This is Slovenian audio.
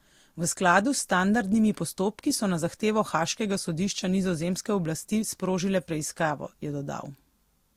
V skladu s standardnimi postopki so na zahtevo haaškega sodišča nizozemske oblasti sprožile preiskavo, je dodal.